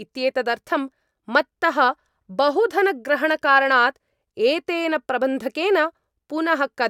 इत्येतदर्थं मत्तः बहुधनग्रहणकारणात् एतेन प्रबन्धकेन पुनः